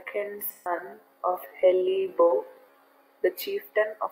second son of Helibo, the chieftain of